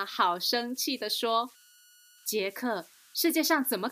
好生气的说：“杰克，世界上怎么可